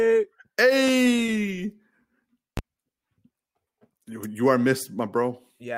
Hey. You, you are missed, my bro. Yeah,